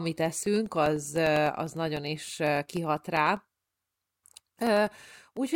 eszünk, az, az nagyon is kihat rá. Úgyhogy